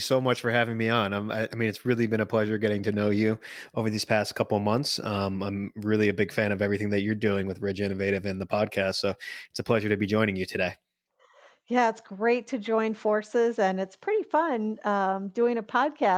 so much for having me on. Um, I, I, mean, it's really been a pleasure getting to know you over these past couple months. Um, I'm really a big fan of everything that you're doing with Ridge Innovative and the podcast. So it's a pleasure to be joining you today. Yeah, it's great to join forces, and it's pretty fun um, doing a podcast